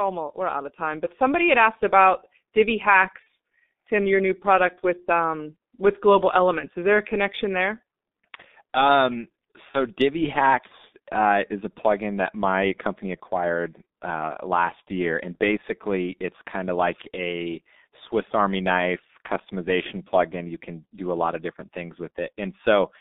almost we're out of time, but somebody had asked about Divi Hacks, Tim, your new product with um, with global elements. Is there a connection there? Um, so Divi Hacks uh, is a plugin that my company acquired uh, last year, and basically it's kind of like a Swiss Army knife customization plugin. You can do a lot of different things with it, and so